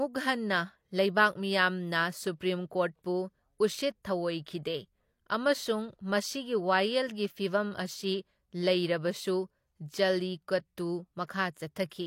ꯍꯟꯅ, ꯂꯩꯕꯥꯛ ꯃꯤꯌꯥꯝꯅ ꯁꯨꯄ꯭ꯔꯤꯝ ꯀꯣꯔꯠꯄꯨ ꯎꯁꯤꯠ ꯊꯧꯑꯣꯏꯈꯤꯗꯦ, ꯑꯃꯁꯨꯡ ꯃꯁꯤꯒꯤ ꯋꯥꯌꯦꯜꯒꯤ ꯐꯤꯚꯝ ꯑꯁꯤ ꯂꯩꯔꯕꯁꯨ ꯖꯜꯂꯤꯀꯠꯇꯨ ꯃꯈꯥ ꯆꯠꯊꯈꯤ꯫